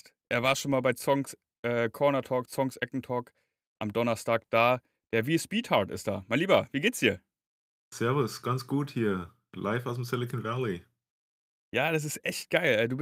Er war schon mal bei Songs äh, Corner Talk, Songs Ecken Talk am Donnerstag da. Der VSB Tart ist da. Mein Lieber, wie geht's dir? Servus, ganz gut hier. Live aus dem Silicon Valley. Ja, das ist echt geil. Äh, du